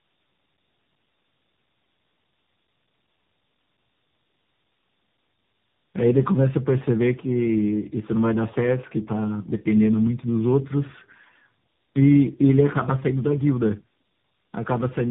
Aí ele começa a perceber que isso não vai dar certo, que tá dependendo muito dos outros, e ele acaba saindo da guilda. acaba saindo